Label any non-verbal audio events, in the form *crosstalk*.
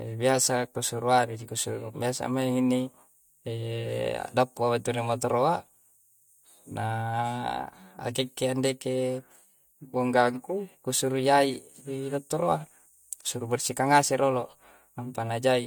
biasa ku suruare kurusu biasa mainni *hesitation* dappo tumatu'ru matoa, na keke' ande ke' bongako' kusuru yai didotoroa. Suruh bersikang ac doro, nampa najai